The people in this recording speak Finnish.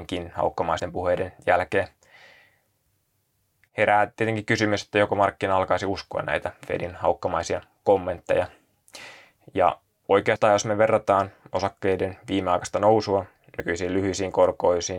haukkomaisten puheiden jälkeen. Herää tietenkin kysymys, että joko markkina alkaisi uskoa näitä Fedin haukkamaisia kommentteja. Ja oikeastaan jos me verrataan osakkeiden viimeaikaista nousua nykyisiin lyhyisiin korkoisiin,